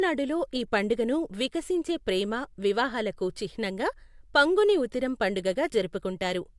తమిళనాడులో ఈ పండుగను వికసించే ప్రేమ, వివాహాలకు చిహ్నంగా పంగుని ఉతిరం పండుగగా జరుపుకుంటారు.